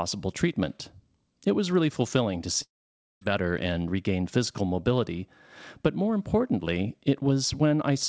possible treatment. It was really fulfilling to see better and regain physical mobility, but more importantly, it was when I